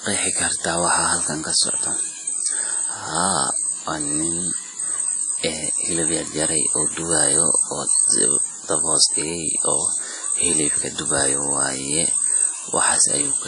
Maqeexi kartah waxa halkan kasocdoh haa wa nin helib jarjaray duubayo daab hoosdikay oo helibka duubayo waye waxasi ayu